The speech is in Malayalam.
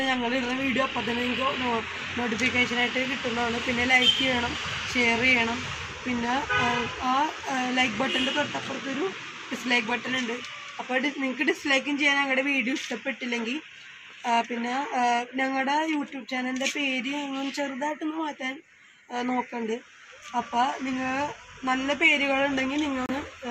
ഞങ്ങൾ ഇടുന്ന വീഡിയോ അപ്പം തന്നെ നിങ്ങൾക്ക് നോട്ടിഫിക്കേഷനായിട്ട് കിട്ടുന്നതാണ് പിന്നെ ലൈക്ക് ചെയ്യണം ഷെയർ ചെയ്യണം പിന്നെ ആ ലൈക്ക് ബട്ടൻ്റെ തൊട്ടപ്പുറത്തൊരു ഡിസ്ലൈക്ക് ബട്ടൺ ഉണ്ട് അപ്പോൾ നിങ്ങൾക്ക് ഡിസ്ലൈക്കും ചെയ്യാൻ ഞങ്ങളുടെ വീഡിയോ ഇഷ്ടപ്പെട്ടില്ലെങ്കിൽ പിന്നെ ഞങ്ങളുടെ യൂട്യൂബ് ചാനലിൻ്റെ പേര് ഞങ്ങൾ ചെറുതായിട്ടൊന്ന് മാറ്റാൻ നോക്കണ്ട് അപ്പോൾ നിങ്ങൾ നല്ല പേരുകളുണ്ടെങ്കിൽ നിങ്ങളൊന്ന്